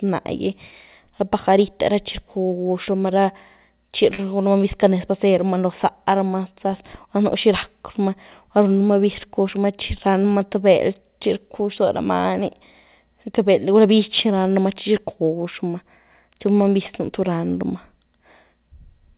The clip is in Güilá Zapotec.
mna gí. Ra pajarit'e chi rcuzhramaa ra, chi rúnramaa bizy canéz bazerumaa loóh záahramaa, gula nú xirac' ramaa, rúnramaa bizy chi rcuzhramaa chi ranmaa tïé beld chi rcuzh ztò ra manyní beld gula bích chi rcuzhramaa, chi runmaa bizy tu ranramaa.